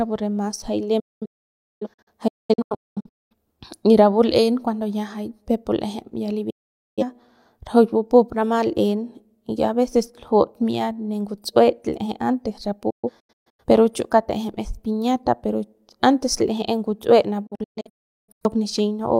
rapu re mas lem lu'uey jay lanu'u y bupup rama l'en y ya a veces ljut mi'ia ne ngutsu'e l'eje antes rapu pero chu kaung ta'ejem es piñata pero antes l'eje es ngutsu'e napu lem kauk nixiñ nu'u